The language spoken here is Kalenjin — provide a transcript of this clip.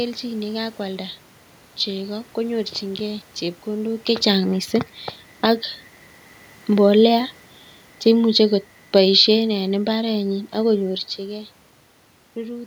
kelchin yekakwalda chego konyorchingei chepkondok chechang' miising' ak mbolea cheimuche koboisie en mbarenyi akorurchigei rirutik